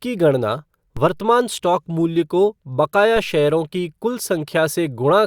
गणना वर्तमान स्टॉक मूल्य को बकाया शेयरों की कुल संख्या से गुणा